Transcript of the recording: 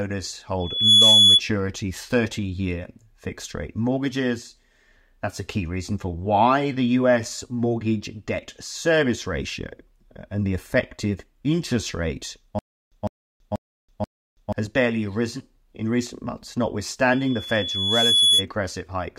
hold long maturity 30 year fixed rate mortgages. That's a key reason for why the US mortgage debt service ratio uh, and the effective interest rate on has barely risen in recent months, notwithstanding the Fed's relatively aggressive hikes